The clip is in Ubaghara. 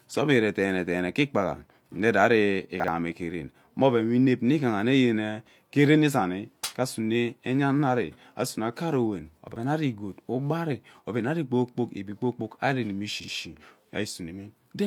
soap ire deene ge ikpaiha nne sari ighama ge rem me oven we inep nne ighaha nne ke ren izani asume enya ano ari asume akarowen oven ari gwood ugba ari oven ari kpoo kpok egbi kpoo kpok inimi shishi ari isuneme den